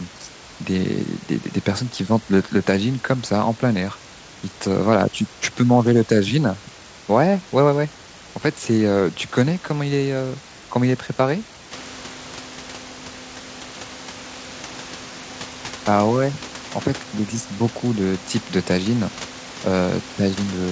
des, des, des des personnes qui vendent le, le tagine comme ça, en plein air. Ils te, voilà, tu, tu peux manger le tagine. Ouais, ouais, ouais, ouais. En fait, c'est, euh, tu connais comment il est, euh, comment il est préparé? Ah ouais. En fait, il existe beaucoup de types de tagines, euh, tagine de